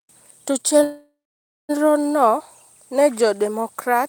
To chenrono ne jo Democrat